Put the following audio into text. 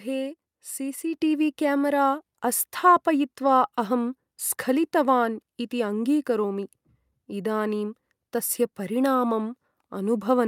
CCTV. Camera अस्थापयित्वा अहं स्खलितवान् इति अङ्गीकरोमि, इदानीं तस्य परिणामम् अनुभवन्